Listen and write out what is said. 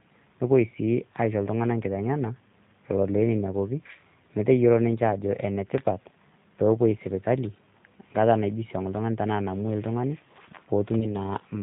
nepoi sii aicho ltung'anka nkiteng'ena lelo le nenia kwapi meteyiolo ninche aajo enetipat peepoi sipitali nkata naibisiong' ltung'ania anaa nkata namoi ltung'ani peetumi naa